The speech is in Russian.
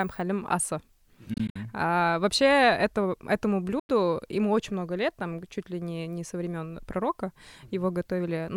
халим аса а, вообще это, этому блюду ему очень много лет, там чуть ли не, не со времен пророка его готовили.